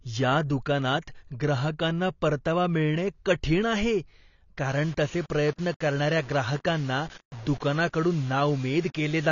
या दुकानात ग्राहकांना परतावा मिळणे कठीण आहे, कारण तसे प्रयत्न करणाऱ्या ग्राहकांना दुकानाकडून नाउमेद केले